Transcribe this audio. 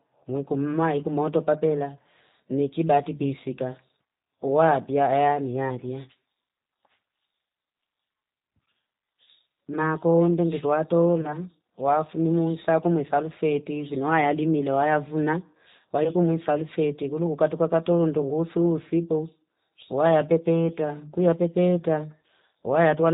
mwiku mwari kumoto papela, nijibati bisika. Kwa abia, aya ni alia. Makonde nkituatola, kwa afunimuisa, kumisalufeti. Nwaya alimile, waya vuna, wayu kumisalufeti. Kuluku katuka katolo ndongusu usipo, waya pepeta, kuya pepeta. Waya atuwala